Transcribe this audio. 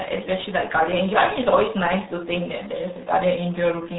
like especially like guardian angel I mean it's always nice to think that there is a guardian angel looking